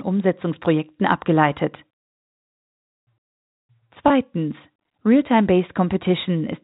Umsetzungsprojekten abgeleitet. Zweitens. Real-Time-Based Competition ist